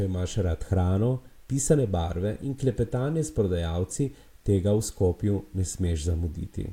imaš rad hrano, pisane barve in klepetanje s prodajalci, tega v Skopju ne smeš zamuditi.